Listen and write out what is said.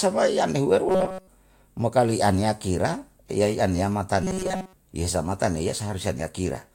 waeyam ehuweru mo kalu i am yau kira yai an yam mataneiya, ye samata neiya saharusnya nia kira